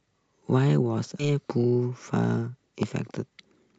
why was K poll firm effect